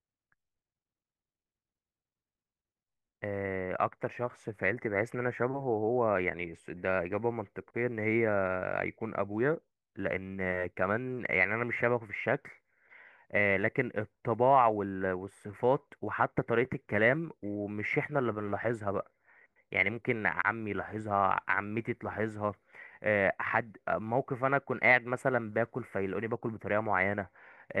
آه، اكتر شخص في عيلتي بحس ان انا شبهه هو يعني الس- ده اجابة منطقية ان هي هيكون ابويا لان آه، كمان يعني انا مش شبهه في الشكل آه، لكن الطباع وال- والصفات وحتى طريقة الكلام ومش احنا اللي بنلاحظها بقى يعني ممكن عمي يلاحظها عمتي تلاحظها آه، حد موقف انا اكون قاعد مثلا باكل فيلاقوني باكل بطريقه معينه